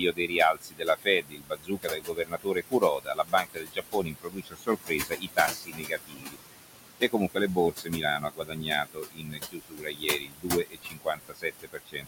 dei rialzi della Fed, il bazooka del governatore Kuroda, la Banca del Giappone introduce a sorpresa i tassi negativi. E comunque le borse Milano ha guadagnato in chiusura ieri il 2,57%,